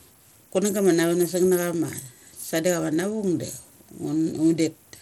kunangga ma na vanasung na cha ma sadecha vana vuk de ngun cundet.